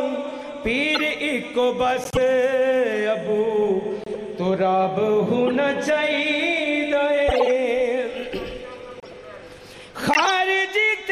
पीर eco बस अबू तो रब होना चाहिए खाल